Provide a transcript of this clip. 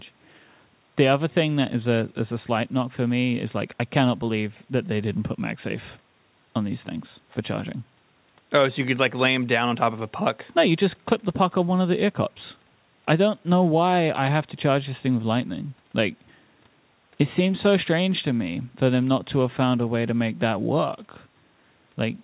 The other thing that is a is a slight knock for me is like I cannot believe that they didn't put MagSafe on these things for charging. Oh, so you could like lay them down on top of a puck. No, you just clip the puck on one of the ear cups. I don't know why I have to charge this thing with lightning. Like it seems so strange to me for them not to have found a way to make that work. Like